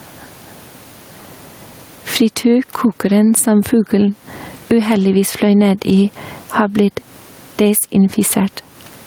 Frityrkokeren som fuglen uheldigvis fløy ned i har blitt desinfisert.